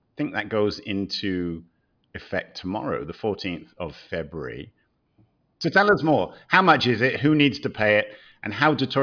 I think that goes into effect tomorrow, the 14th of February. So tell us more. How much is it? Who needs to pay it? And how do tourists